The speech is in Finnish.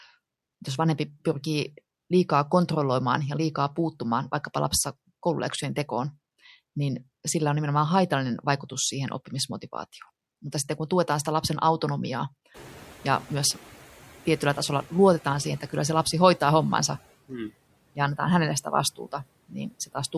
jos vanhempi pyrkii liikaa kontrolloimaan ja liikaa puuttumaan vaikkapa lapsessa koululäksyjen tekoon, niin sillä on nimenomaan haitallinen vaikutus siihen oppimismotivaatioon. Mutta sitten kun tuetaan sitä lapsen autonomiaa ja myös tietyllä tasolla luotetaan siihen, että kyllä se lapsi hoitaa hommansa hmm. ja annetaan hänelle sitä vastuuta, niin se taas